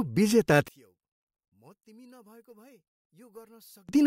विजेता थियौ! म तिमी नभएको भए यो गर्न सक्दिनथेँ।